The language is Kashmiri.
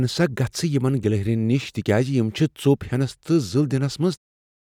نہ سا گژھٕ یمن گلہرین نِش تکیٛاز یم چھےٚ ژوٚپ ہینس تہٕ زٕل دِنَس منٛز تیز آسان۔